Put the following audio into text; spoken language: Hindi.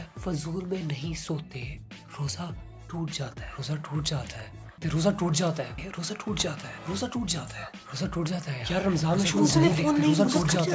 फजूल में नहीं सोते रोज़ा टूट जाता है रोज़ा टूट जाता है रोजा टूट जाता है रोजा टूट जाता है रोजा टूट जाता है रोजा टूट जाता है यार रमजान में शुरू नहीं देखते रोजा टूट जाता